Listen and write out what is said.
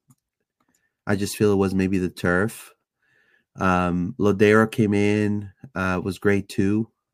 I just feel it was maybe the turf. Um, Lodeiro came in, uh, was great too.